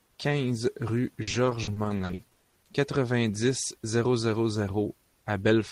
quinze rue Georges Monin, quatre-vingt-dix, zéro zéro zéro à